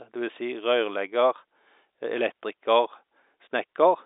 Det vil si rørlegger, elektriker, snekker.